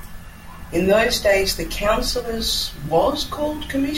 In those days the councillors was called